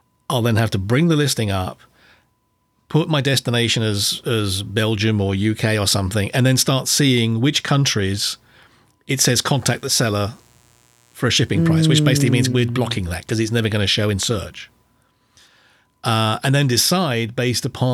I'll then have to bring the listing up, put my destination as, as Belgium or UK or something, and then start seeing which countries it says contact the seller for a shipping price, mm. which basically means we're blocking that because it's never going to show in search uh, and then decide based upon